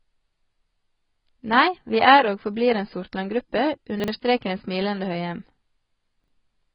- Nei, vi er og forblir en Sortland-gruppe, understreker en smilende Høyem.